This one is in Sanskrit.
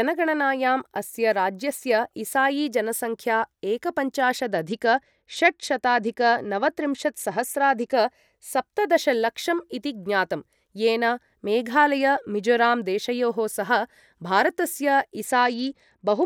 जनगणनायाम् अस्य राज्यस्य ईसाईजनसंख्या एकपञ्चाशदधिक षट्शताधिक नवत्रिंशत्सहस्राधिक सप्तदशलक्षं इति ज्ञातम्, येन मेघालय मिजोराम देशयोः सह भारतस्य ईसाई